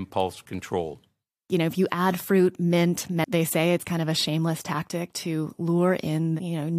impulse control you know, if you add fruit, mint, they say it's kind of a shameless tactic to lure in, you know,